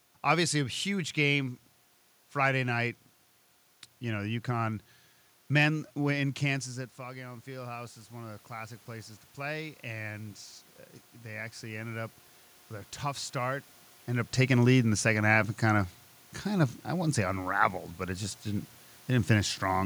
obviously a huge game Friday night. You know, the UConn men in Kansas at Phog Allen Fieldhouse is one of the classic places to play, and uh, they actually ended up with a tough start, ended up taking a lead in the second half, and kind of, kind of, I wouldn't say unraveled, but it just didn't. They didn't finish strong,